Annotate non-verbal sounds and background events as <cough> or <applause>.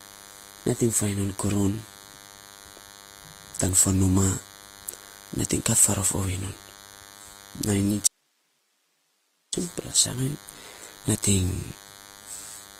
Nating faan non kurun, tan fo numaa, nating kat faarof ovei non. Nainy nyi <unintelligible> nating